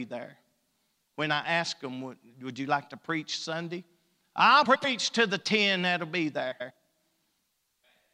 there. When I ask them, Would, you like to preach Sunday? I'll preach to the 10 that'll be there.